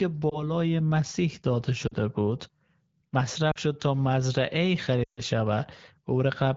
که بالای مسیح داده شده بود مصرف شد تا مزرعه خریده شود و او را